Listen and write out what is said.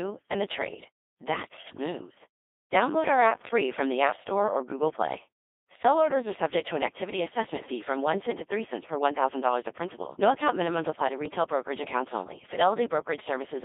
you and the trade. That's smooth. Download our app free from the App Store or Google Play. Sell orders are subject to an activity assessment fee from 1 cent to 3 cents per $1,000 of principal. No account minimums apply to retail brokerage accounts only. Fidelity Brokerage Services